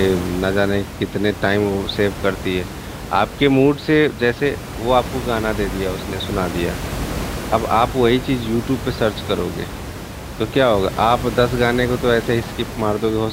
ना जाने कितने टाइम वो सेव करती है आपके मूड से जैसे वो आपको गाना दे दिया उसने सुना दिया अब आप वही चीज यूट्यूब पे सर्च करोगे तो क्या होगा आप दस गाने को तो ऐसे ही स्किप मार दोगे हो